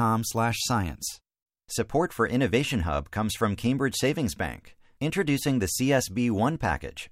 slash science. Support for Innovation Hub comes from Cambridge Savings Bank. Introducing the CSB One Package,